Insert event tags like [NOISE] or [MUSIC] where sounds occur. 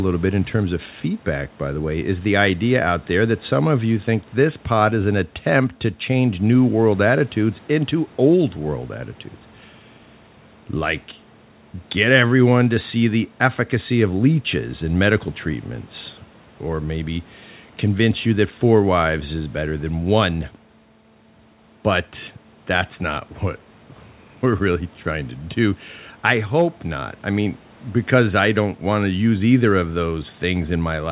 little bit in terms of feedback, by the way, is the idea out there that some of you think this pod is an attempt to change new world attitudes into old world attitudes. Like, get everyone to see the efficacy of leeches in medical treatments, or maybe convince you that four wives is better than one but that's not [LAUGHS] what we're really trying to do. I hope not. I mean, because I don't want to use either of those things in my